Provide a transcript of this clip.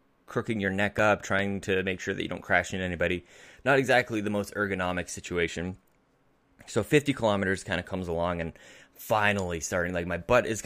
crooking your neck up, trying to make sure that you don't crash into anybody. Not exactly the most ergonomic situation. So 50 kilometers kind of comes along and finally starting like my butt is